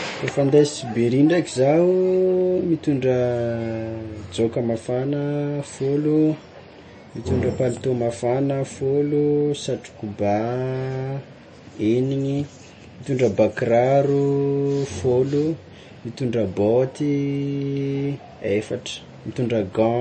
Kôfa ande Siberia ndraiky zaho, mito, ndra jaoka mafana folo, mitondra palitô mafana folo, satroko bà eniny, mitondra bakiraro fôlo, mitondra bôty efatry, mitondra